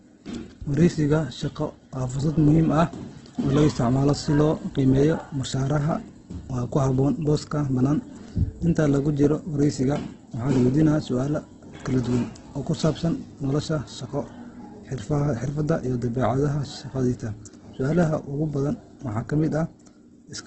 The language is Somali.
dhacay,